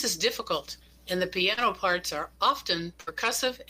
is difficult, and the piano parts are often percussive